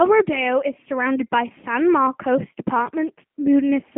Rodeo is surrounded by San Marcos Department